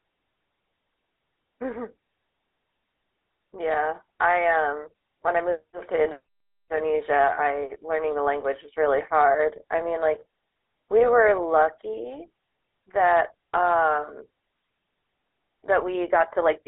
Yeah, I um when I moved to Indonesia, I learning the language was really hard. I mean, like we were lucky that um that we got to like